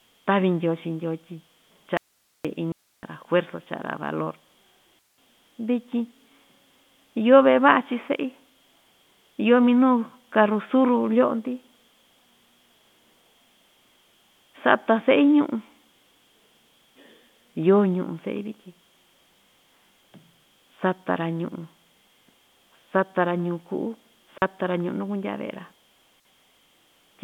Ta'vi ndyoo chii ndyoo tyi cha'a‑ra tundye‑iñi cha'a‑ra juerza cha'a‑ra valor vityin iyo ve'e va'a chii se'i iyo minuu karu suru lyo'o‑ndi sata se'i ñu'un yoo ñu'un se'i vityin sata‑ra ñu'un sata‑ra ñu'un ku'ú sata‑ra ñu'un nuu kundyaa ve'e‑ra tyi